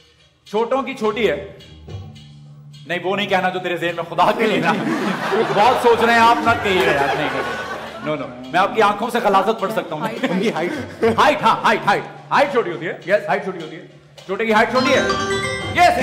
छोटों की छोटी है नहीं वो नहीं कहना जो तेरे जेल में खुदा के लिए ना बहुत सोच रहे हैं आप ना कही रहे आप नहीं नो नो मैं आपकी आंखों से खलासत पढ़ सकता हूँ उनकी हाइट हाइट हाँ हाइट हाइट हाइट छोटी होती है यस हाइट छोटी होती है छोटे की हाइट छोटी है यस